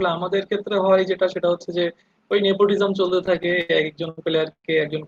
আমাদের ক্ষেত্রে হয় যেটা সেটা হচ্ছে যে ওই নেপোটিজম চলতে থাকে। এক একজন প্লেয়ারকে একজন